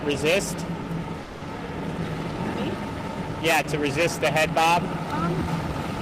resist. Me? Yeah, to resist the head bob.